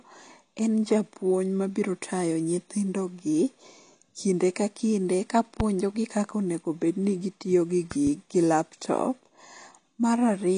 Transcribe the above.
en japuonj mabiro tayo nyithindogi kinde ka kinde kapuonjogi kaka onego bed ni gitiyo gi gigi, gi laptop. Mar ariyo,